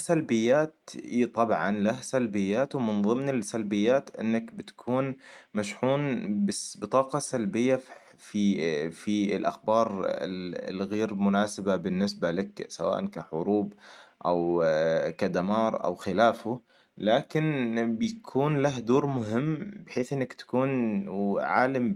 سلبيات ايه طبعا له سلبيات ومن ضمن السلبيات إنك بتكون مشحون بطاقة سلبية في في الأخبار الغير مناسبة بالنسبة لك سواء كحروب او كدمار او خلافه. لكن بيكون له دور مهم بحيث إنك تكون عالم